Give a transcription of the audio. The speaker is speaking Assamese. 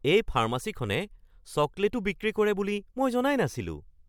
এই ফাৰ্মাচীখনে চকলেটো বিক্ৰী কৰে বুলি মই জনাই নাছিলোঁ!